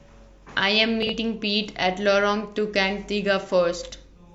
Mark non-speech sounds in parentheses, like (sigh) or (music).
(noise) I Am meeting Pete At Lorong Tukang Tiga First